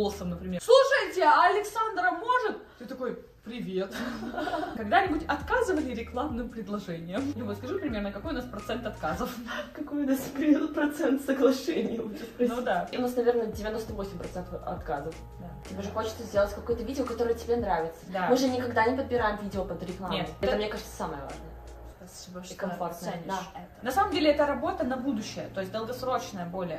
голосом, например. Слушайте, а Александра может? Ты такой, Привет. Когда-нибудь отказывали рекламным предложением? Люба, скажи примерно, какой у нас процент отказов? Какой у нас процент соглашений? Ну да. У нас, наверное, 98% отказов. Да. Тебе же хочется сделать какое-то видео, которое тебе нравится. Да. Мы же никогда не подбираем видео под рекламу. Нет. Это, Это, мне кажется, самое важное во типа, что комфортно. ценишь да. это. На самом деле это работа на будущее, то есть долгосрочная более,